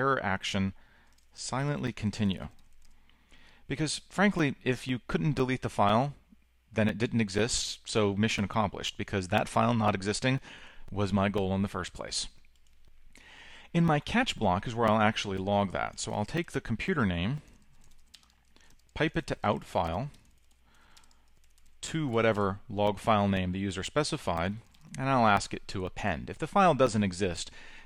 error action silently continue. Because, frankly, if you couldn't delete the file, then it didn't exist, so mission accomplished, because that file not existing was my goal in the first place. In my catch block is where I'll actually log that. So I'll take the computer name, pipe it to out file, to whatever log file name the user specified, and I'll ask it to append. If the file doesn't exist,